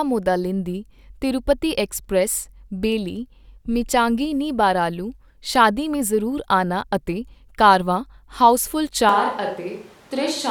Modalindi', 'Tirupati express', 'Belli', 'Minchagi Nee Baralu', 'Shaadi Mein Zaroor Aana' ਅਤੇ 'Karwaan', 'housefull ਚਾਰ' ਅਤੇ 'ਤ੍ਰਿਸ਼'